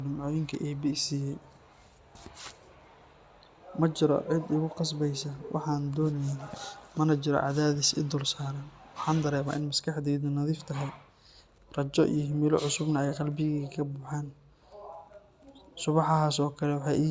nimcooyinka Eebbe i siiyay. Ma jiro cid igu khasbeysa wax aanan doonayn, mana jiro cadaadis i dul saaran. Waxaan dareemaa in maskaxdaydu nadiif tahay, rajo iyo himilo cusubna ay qalbigayga ka buuxaan. Subaxahaas oo kale waxay ii